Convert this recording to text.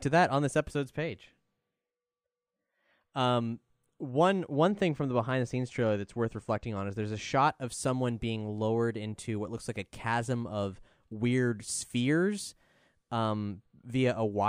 to that on this episode's page. Um, one one thing from the behind the scenes trailer that's worth reflecting on is there's a shot of someone being lowered into what looks like a chasm of weird spheres um, via a